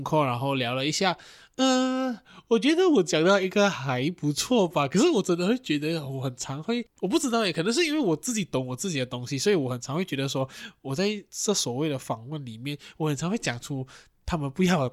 call，然后聊了一下，呃，我觉得我讲到一个还不错吧，可是我真的会觉得我很常会，我不知道也可能是因为我自己懂我自己的东西，所以我很常会觉得说，我在这所谓的访问里面，我很常会讲出他们不要的